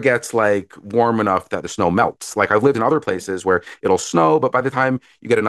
gets like warm enough that the snow melts. Like I've lived in other places where it'll snow, but by the time you get